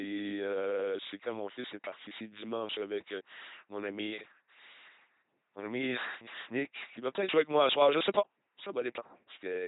euh, mon fils est parti, c'est dimanche avec mon ami mon ami Nick, qui va peut-être jouer avec moi ce soir, je ne sais pas. Ça va dépendre, parce qu'il